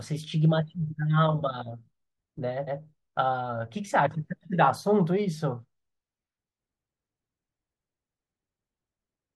Você estigmatizar uma, né? Ah, O que que você acha? Você acha que dá assunto isso?